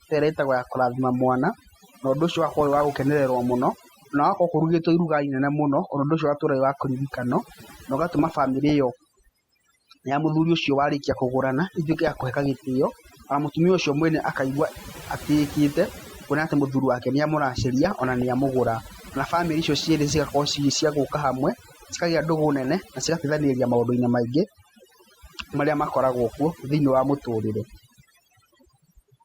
ta ĩrĩa ĩtagwo ya kũrathima mwana, na ũndũ ũcio ũgakorwo wĩ wa gũkenererwo, na gũgakorwo kũrugĩtwo iruga inene mũno ona ũndũ ucio ũgatũra wĩ wa kũririkanwo, na ũgatũma bamĩrĩ ĩyo ya mũthuri ũcio warĩkia kũgũrana ĩtwike ya kũheka gĩtio, ona mũtumia ũcio mwena akaigua atĩĩkĩte kuona atĩ mũthuri wake nĩ amũracĩria ona nĩ amũgũra. Na bamĩrĩ icio cierĩ cigakorwo cĩ cia gũka hamwe, cikagĩa ndũgũ nene na cigateithanĩrĩria maũndũ-inĩ maingĩ maria makoragwo kuo thĩiniĩ wa mũtũrĩre.